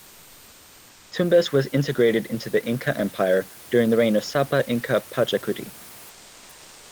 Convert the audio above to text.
Tumbes was integrated into the Inca Empire during the reign of Sapa Inca Pachacuti.